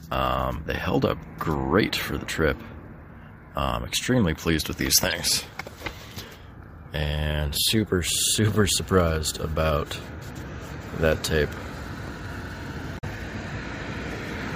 um, they held up great for the trip. extremely pleased with these things. And super, super surprised about that tape.